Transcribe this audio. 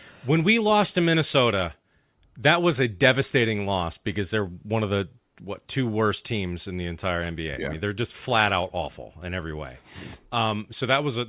when we lost to Minnesota, that was a devastating loss because they're one of the, what, two worst teams in the entire NBA. Yeah. I mean, they're just flat out awful in every way. Um, so that was a,